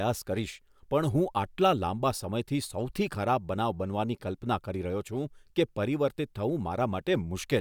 પ્રયાસ કરીશ, પણ હું આટલા લાંબા સમયથી સૌથી ખરાબ બનાવ બનવાની કલ્પના કરી રહ્યો છું કે પરિવર્તિત થવું મારા માટે મુશ્કેલ